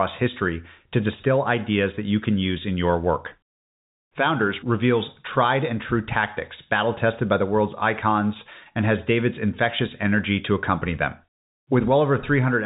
history to distill ideas that you can use in your work. Founders reveals tried and true tactics, battle tested by the world's icons, and has David's infectious energy to accompany them. With well over 300